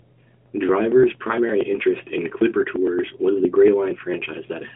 Driver's primary interest in Clipper Tours was the Gray Line franchise that it